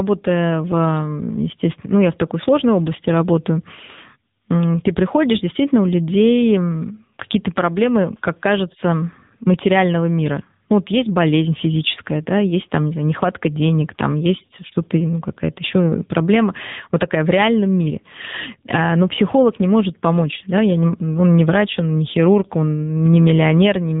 работая в, естественно, ну, я в такой сложной области работаю, ты приходишь, действительно, у людей какие-то проблемы, как кажется, материального мира ну, вот есть болезнь физическая, да, есть там, не знаю, нехватка денег, там есть что-то, ну, какая-то еще проблема, вот такая в реальном мире. А, но психолог не может помочь, да, я не, он не врач, он не хирург, он не миллионер, не,